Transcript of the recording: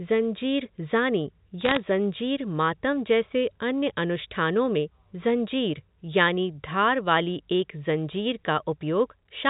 ज़ंजीर ज़ानी या ज़ंजीर मातम जैसे अन्य अनुष्ठानों में ज़ंजीर यानि धार वाली एक ज़ंजीर का उपयोग